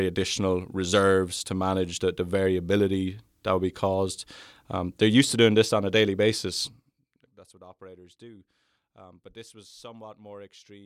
additional reserves to manage the, the variability that will be caused? Um, they're used to doing this on a daily basis that's what operators do. Um, but this was somewhat more extreme